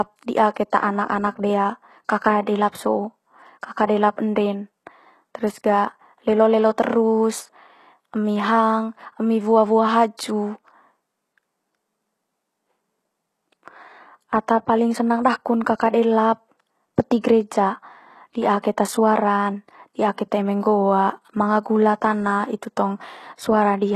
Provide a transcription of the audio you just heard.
di'a keta anak anak de kaka delap so'o kaka delap ende'n. Terus gah lelo leo terus emi hang, emi wua wua haju. Ata paling senang daku'n kaka delap peti gereja, di'a keta suara'n, di'a keta eme nggo'o manga gula tana itu tong suara